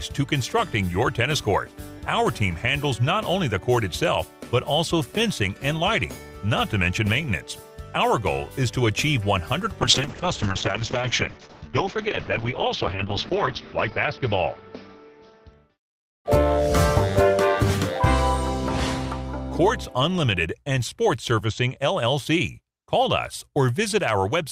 to constructing your tennis court. Our team handles not only the court itself, but also fencing and lighting, not to mention maintenance. Our goal is to achieve 100% customer satisfaction. Don't forget that we also handle sports like basketball. Courts Unlimited and Sports Surfacing LLC. Call us or visit our